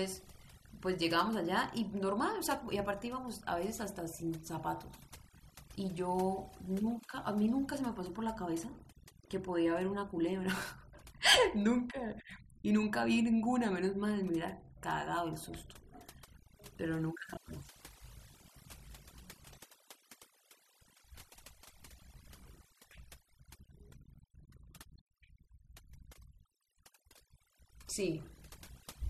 pues llegábamos allá y normal, o sea, y aparte íbamos a veces hasta sin zapatos. Y yo nunca, a mí nunca se me pasó por la cabeza que podía haber una culebra. Nunca. Y nunca vi ninguna, menos mal, me hubiera cagado el susto. Pero nunca jamás. Sí.